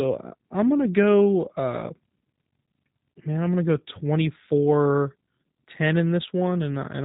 So uh, I'm going to go, uh, man, I'm going to go 24 10 in this one, and, uh, and